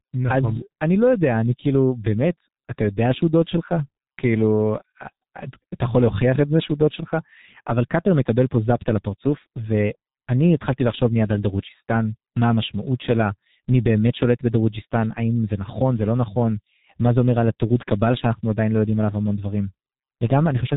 נכון. אז אני לא יודע, אני כאילו, באמת, אתה יודע שהוא דוד שלך? כאילו, אה, אתה יכול להוכיח את זה שהוא דוד שלך אבל קאטר מקבל פה זפת על הפרצוף אני התחלתי לחשוב מיד על דרוג'יסטן, מה המשמעות שלה, מי באמת שולט בדרוג'יסטן, האם זה נכון, זה לא נכון, מה זה אומר על הטורוד קבל שאנחנו עדיין לא יודעים עליו המון דברים. וגם אני חושב